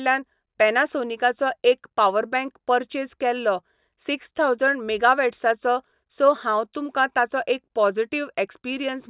कडल्यान पॅनासोनीकाचो एक पावरबँक परचेज केल्लो सिक्स थावजंड मेगावॉट्साचो सो हांव तुमकां ताचो एक पॉजिटीव एक्सपिरियंस